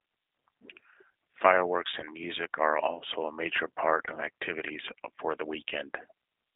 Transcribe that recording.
Fireworks and music are also a major part of the activities for the weekend.